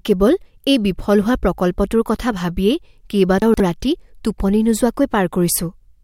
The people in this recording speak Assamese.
কেৱল এই বিফল হোৱা প্ৰকল্পটোৰ কথা ভাবিয়েই কেইবাটাও ৰাতি টোপনি নোযোৱাকৈ পাৰ কৰিছোঁ।